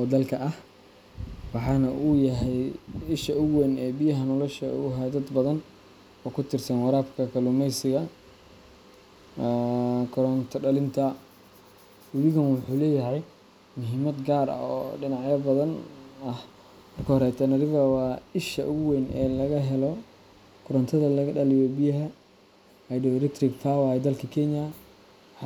dalka ah, waxaana uu u yahay isha ugu weyn ee biyaha nolosha u haya dad badan oo ku tiirsan waraabka, kalluumeysiga, iyo koronto dhalinta. Wabigan wuxuu leeyahay muhiimad gaar ah oo dhinacyo badan ah. Marka hore, Tana River waa isha ugu weyn ee laga helo korontada laga dhaliyo biyaha hydroelectric power ee dalka Kenya,